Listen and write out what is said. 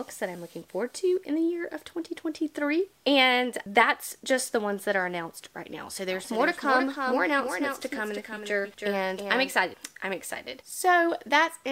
books that I'm looking forward to in the year of 2023, and that's just the ones that are announced right now. So there's more to come, more announcements to come in the future, and I'm excited. I'm excited. So that's